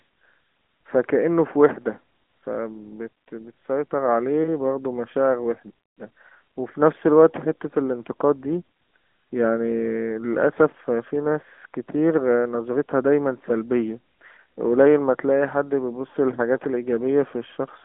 فكأنه في وحدة فبتسيطر عليه برضه مشاعر وحدة وفي نفس الوقت حتة الانتقاد دي يعني للأسف في ناس كتير نظرتها دايما سلبية قليل ما تلاقي حد بيبص للحاجات الإيجابية في الشخص